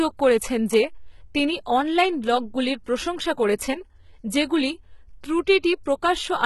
যোগ করেছেন যে তিনি অনলাইন ব্লগগুলির প্রশংসা করেছেন যেগুলি ত্রুটিটি প্রকাশ্য